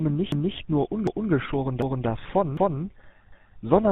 kommen nicht nur ungeschoren davon, sondern